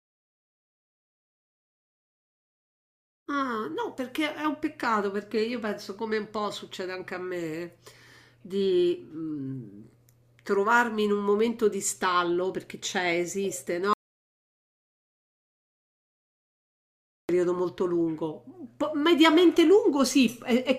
Ah, no, perché è un peccato, perché io penso, come un po' succede anche a me, di mh, trovarmi in un momento di stallo, perché c'è, esiste, no? periodo molto lungo. Un po' mediamente lungo, sì, è, è